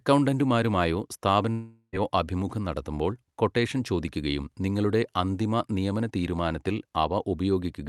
അക്കൗണ്ടൻ്റുമാരുമായോ സ്ഥാപനങ്ങളുമായോ അഭിമുഖം നടത്തുമ്പോൾ, ക്വൊട്ടേഷൻ ചോദിക്കുകയും നിങ്ങളുടെ അന്തിമ നിയമനതീരുമാനത്തിൽ അവ ഉപയോഗിക്കുകയും